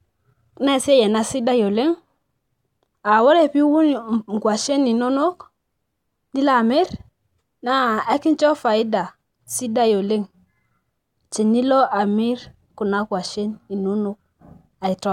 nee esiai enasidai oleng aa ore piun inkwashen inonok nilo amir naa ekincho faida sidai oleng tinilo amir kuna kwashen inonok